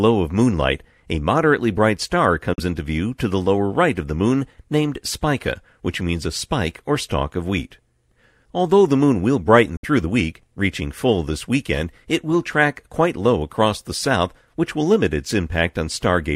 glow of moonlight, a moderately bright star comes into view to the lower right of the moon named Spica which means a spike or stalk of wheat. Although the moon will brighten through the week, reaching full this weekend, it will track quite low across the south, which will limit its impact on stargazing,